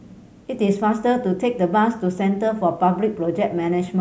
it is faster to take the bus to Centre for Public Project Management